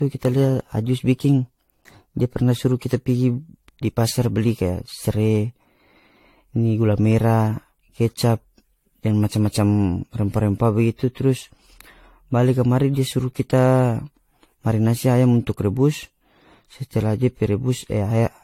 kita lia ajus biking dia perna suru kita pigi di pasar beli kaya sere ini gula merah kecap dan macam-macam rempah-rempah begitu tu trus bale kamari dia suru kita ayam untuk rebus setelah dia pe rebus e